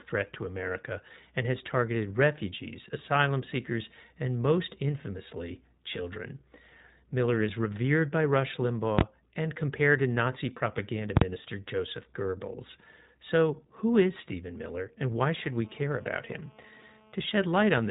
threat to America and has targeted refugees, asylum seekers, and most infamously, children. Miller is revered by Rush Limbaugh and compared to Nazi propaganda minister Joseph Goebbels. So, who is Stephen Miller and why should we care about him? To shed light on